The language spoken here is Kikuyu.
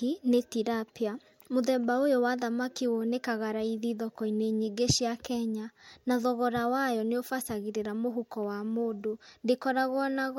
nĩ Tilapia, mũthemba ũyũ wa thamaki wonekaga raithi thoko-inĩ nyingĩ cia Kenya, na thogora wayo nĩ ũbacagĩrĩra mũhuko wa mũndũ, ndĩkoragwo na